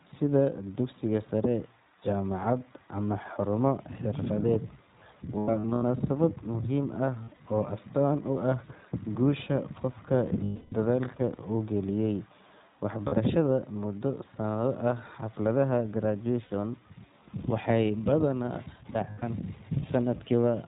sida dugsiga sare, jaamacad ama xarumo xirfadeed. Waa munaasabad muhiim ah oo astaan u ah guusha qofka dadaalka uu geliyay waxbarashada muddo sanado ah. Xafladaha graduation waxay badanaa dhacaan sanadkiiba